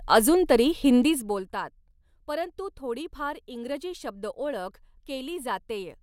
अजूनतरी हिंदीच बोलतात, परंतू थोडीफार इंग्रजी शब्दओळख केली जातेय.